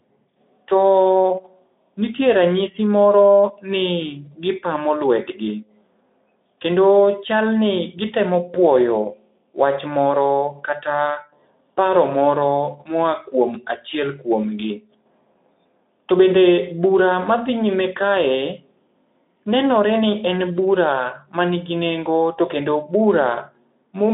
to nitie ranyisi moro ni gipamo lwetgi, kendo chalni gitemo puoyo wach moro kata paro moro mua kuom achiel kuomgi. To bende bura madhi nyime kae, nenoreni ni en bura maningi nengo, to kendo bura momi